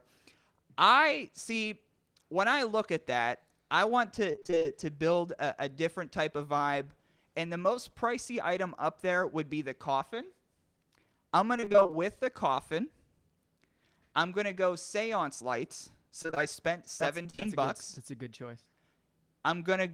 I see. When I look at that, I want to to to build a, a different type of vibe, and the most pricey item up there would be the coffin. I'm gonna go with the coffin. I'm gonna go seance lights. So I spent 17 that's bucks. A good, that's a good choice. I'm gonna